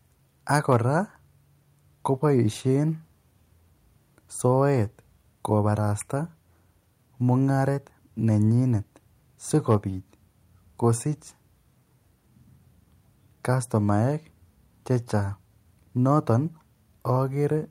ak kora koboishen soet kobarasta mungaret nenyinet sikobit kosich customaek chechang, noton okere